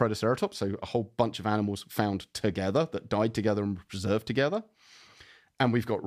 Protoceratops, so a whole bunch of animals found together that died together and were preserved together. And we've got